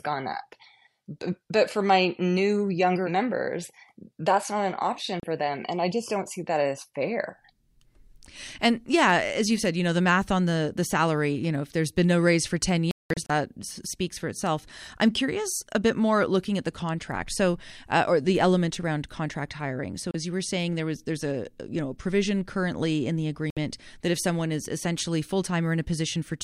gone up. B- but for my new, younger members, that's not an option for them. And I just don't see that as fair. And yeah, as you said, you know, the math on the the salary, you know, if there's been no raise for 10 years, that s- speaks for itself. I'm curious a bit more looking at the contract. So uh, or the element around contract hiring. So as you were saying there was there's a you know, provision currently in the agreement that if someone is essentially full-time or in a position for